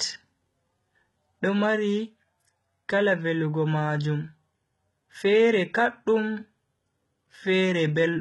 do mari kala velugo majum, fere kaddum, fere beldum.